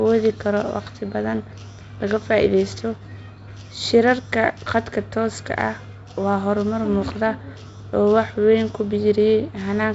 awoodi karo, waqti badanna laga faa’iidaysto. Shirarka khadka tooska ah waa horumar muuqda oo wax weyn ku biiriyay hanaanka